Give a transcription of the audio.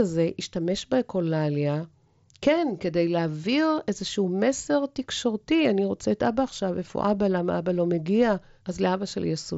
הזה השתמש באקולליה, כן, כדי להעביר איזשהו מסר תקשורתי, אני רוצה את אבא עכשיו, איפה אבא, למה אבא לא מגיע, אז לאבא שלי יש סולם.